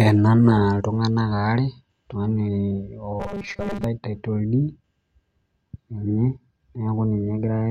ena na ltunganak aare oltunganak ishoritae tittle deed neaku ninye egirai